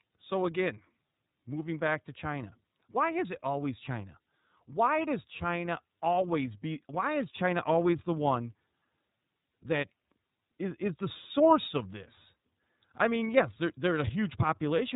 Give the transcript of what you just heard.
So again, moving back to China. Why is it always China? Why does China always be why is China always the one that is is the source of this? I mean, yes, they're, they're a huge population,